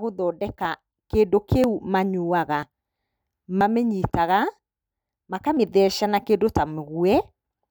gũthondeka kĩndũ kĩu manyuaga. Mamĩnyitaga, makamĩtheca na kĩndũ ta mũguĩ,